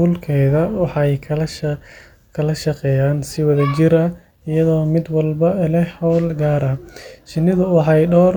buulkeeda waxay kala shaqeeyaan si wadajir ah iyadoo mid walba leh hawl gaar ah shinnidu waxay